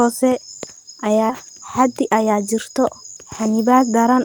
hoose ayaa haddii ay jirto xannibaad daran